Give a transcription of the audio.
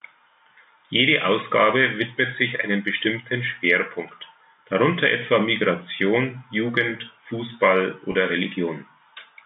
Jede Ausgabe widmet sich einem bestimmten Schwerpunkt, darunter etwa Migration, Jugend, Fußball oder Religion.